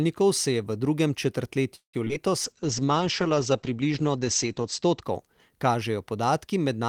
se je v drugem četrtletju letos zmanjšala za približno deset odstotkov, kažejo podatki